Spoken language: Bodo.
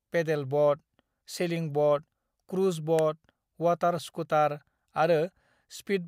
pedal boat, sailing boat, cruise boat, water scooter आरो स्पीडब'ट